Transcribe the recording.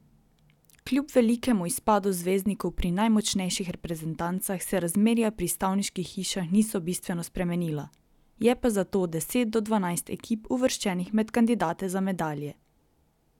Kljub velikemu izpadu zvezdnikov pri najmočnejših reprezentancah se razmerja pri stavniških hišah niso bistveno spremenila, je pa zato deset do dvanajst ekip uvrščenih med kandidate za medalje.